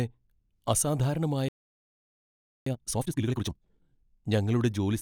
അസാധാരണമായ സോഫ്റ്റ് സ്കില്ലുകളെക്കുറിച്ചും ഞങ്ങളുടെ